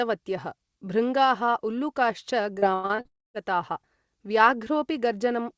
त्यक्तवत्यः। भृङ्गाः, उल्लूकाश्च ग्रामान्तरं गताः। व्याघ्रोपि गर्जनम्